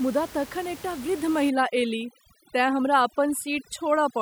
मुदा तखन एकटा वृद्ध महिला अयलीह तेँ हमरा अपन सीट छोड़य